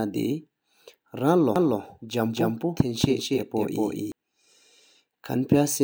དེ རང ལོ ཇམ ཕུ ཐན ཤ ཧ་པ ཨིན། ཁན ཕ་སེ